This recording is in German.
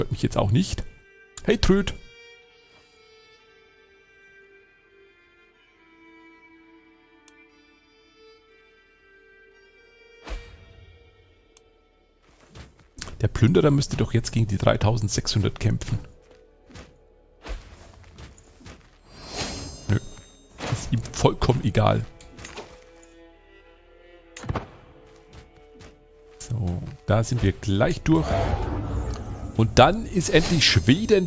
mich jetzt auch nicht. Hey Tröd! Der Plünderer müsste doch jetzt gegen die 3600 kämpfen. egal. So, da sind wir gleich durch. Und dann ist endlich Schweden